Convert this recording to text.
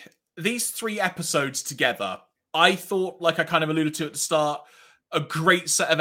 these three episodes together, I thought, like I kind of alluded to at the start, a great set of